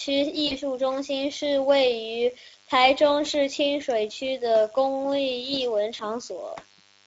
区艺术中心是位于台中市清水区的公立艺文场所。